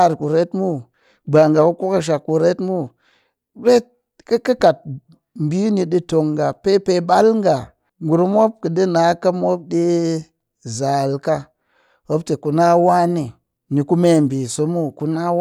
kuret muw, ba nga ku kwakashak ku ret muw, ret kɨ-kɨ kat ɓini, ɗi tong nga pee pe ɓal nga, mop kɨ na ka mop kɨ zal ka, mop tɨ kuna wani ni ku ɓiso muw kuna